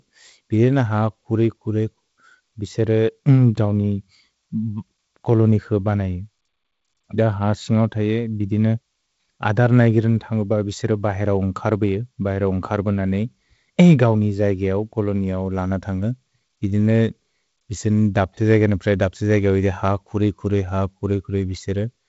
भिदेइन क्स कुरेक् कुरेक् बिसेर जौनि कोलोनिक् बनेइन। अ क्स सिन्गौ थये बिदेइन अदर्नै गिरेन् थन्ग ब बिसेर बहेर उन्कर् बिने। भहेर उन्कर् बिनेइन नेइ। ए गौनि जै गेऔ कोलोनिऔ लन थन्ग। भिदेइन बिसेन् दब्त जै गन प्रए दब्त जै गन बिदे ह कुरेक् कुरेक् ह कुरेक् कुरेक् बिसेर।